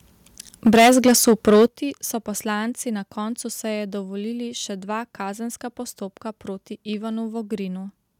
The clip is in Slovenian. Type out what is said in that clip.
Brez glasu proti so poslanci na koncu seje dovolili še dva kazenska postopka proti Ivanu Vogrinu.